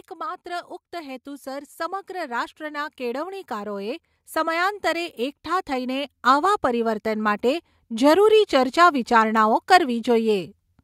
એકમાત્ર ઉક્ત હેતુસર સમગ્ર રાષ્ટ્રના કેળવણીકારોએ સમયાન્તરે એકઠા થઈને આવા પરિવર્તન માટે જરૂરી ચર્ચા વિચારણાઓ કરવી જોઈએ.